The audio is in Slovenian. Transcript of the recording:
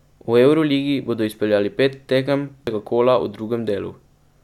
V evroligi bodo izpeljali pet tekem dvanajstega kola v drugem delu.